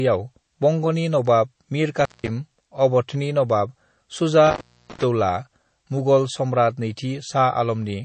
आव बंग'नि नवाब मिर कासिम, अव'धनि नवाब शुजा-उद-दौला, मुगल सम्रात नैथि शाह आल'मनि